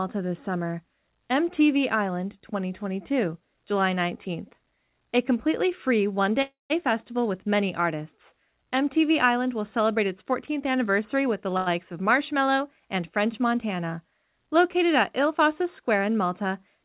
Malta this summer. MTV Island 2022, July 19th. A completely free one day festival with many artists. MTV Island will celebrate its 14th anniversary with the likes of Marshmello and French Montana. Located at Il-Fosos Square in Malta,